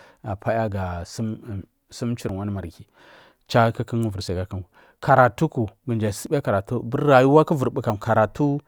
apaya ga sumchir wadu marghi cha kuku jan viri shili agakuku karatuku ma mji subiya karatu rayuwa ku ivir buku kumji asubiya